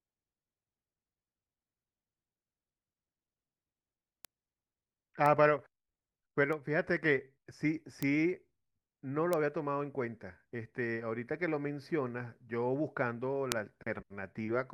Ah, pero Bueno, fíjate que sí, sí, no lo había tomado en cuenta. Este, ahorita que lo mencionas, yo buscando la alternativa